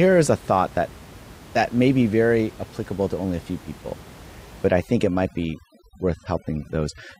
here is a thought that that may be very applicable to only a few people, but I think it might be worth helping those.